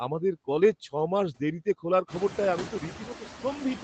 আমাদের কলেজ ছ' মাস দেরিতে খোলার খবরটায় আমি তো রীতিমতো স্তম্ভিত।